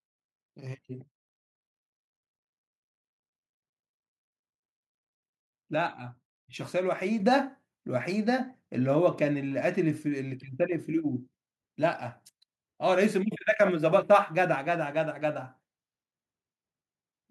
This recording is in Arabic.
مثلا لا الشخصيه الوحيده الوحيده اللي هو كان اللي قاتل الف- اللي كان سارق فلوس لا اه رئيس المافيا ده كان من ظباط صح جدع جدع جدع جدع